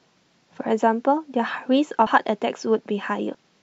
for example their risk of heart attacks would be higher